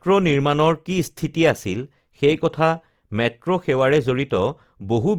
নিৰ্মাণৰ কি স্থিতি আছিল সেই কথা মেট্ৰোসেৱাৰে জড়িত বহু